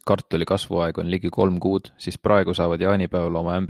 kartuli kasvuaeg on ligi kolm kuud, siis praegu saavad jaanipäeval oma